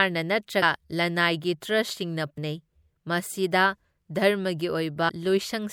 ꯅꯠꯇ꯭ꯔꯒ ꯂꯅꯥꯏꯒꯤ ꯇ꯭ꯔꯁꯁꯤꯡꯅ ꯄꯥꯟꯅꯩ, ꯃꯁꯤꯗ ꯙꯔꯃꯒꯤ ꯑꯣꯏꯕ ꯂꯣꯏꯁꯪꯁꯤꯡ